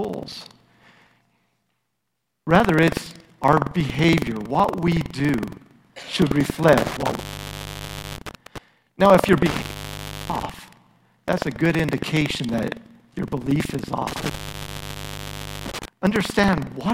rules. Rather, it's our behavior, what we do, should reflect Now, if your off, that's a good indication that your belief is off. understand what